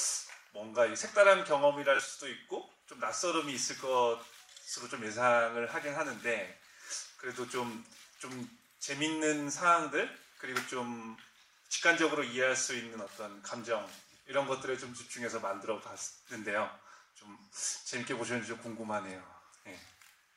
뭔가 색다른 경험이랄 수도 있고 좀 낯설음이 있을 것으로 좀 예상을 하긴 하는데 그래도 좀, 좀 재밌는 상황들 그리고 좀 직관적으로 이해할 수 있는 어떤 감정, 이런 것들에 좀 집중해서 만들어 봤는데요. 좀 재밌게 보셨는지 좀 궁금하네요. 네.